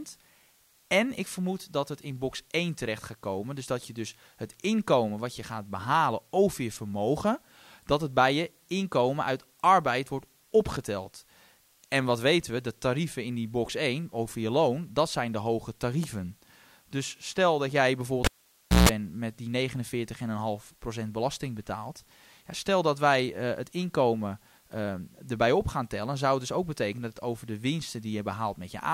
en ik vermoed dat het in box 1 terecht gaat komen. Dus dat je dus het inkomen wat je gaat behalen over je vermogen, dat het bij je inkomen uit arbeid wordt opgeteld. En wat weten we? De tarieven in die box 1 over je loon, dat zijn de hoge tarieven. Dus stel dat jij bijvoorbeeld bent met die 49,5% belasting betaalt. Ja, stel dat wij eh, het inkomen ehm, erbij op gaan tellen, zou het dus ook betekenen dat het over de winsten die je behaalt met je